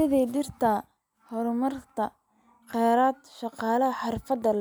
Sidaa darteed, horumarinta kheyraad shaqaale xirfad